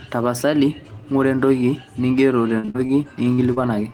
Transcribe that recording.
tapasali ng'ura entoki ning'ero tentoki nikingilikuanaki